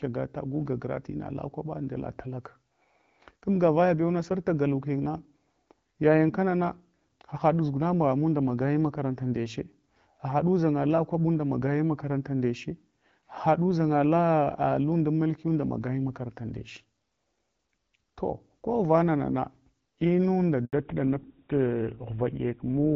kyagata gu gagara tina lakwaba ndina latalaga. Kilga vaya bewna, santa galukin na, yayin kanana haɗ ʒuguna amghamunda magayin makaranta ndeche. Hahaɗ uʒanga lakwaɓu da magayin makaranta ndeche, haɗ uʒang lalundan mulki magayin makarantu neche to ko vananana, inunda da tuɗap ghuvaɗek